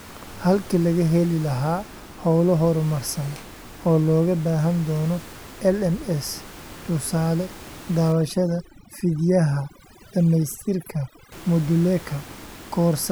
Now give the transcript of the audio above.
Halkii laga heli lahaa hawlo horumarsan oo looga baahan doono LMS (tusaale, daawashada fiidyaha, dhamaystirka moduleka koorsada).